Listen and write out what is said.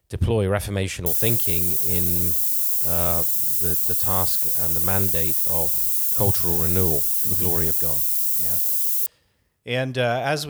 deploy reformational thinking in uh, the the task and the mandate of cultural renewal to mm-hmm. the glory of God. Yeah. And uh, as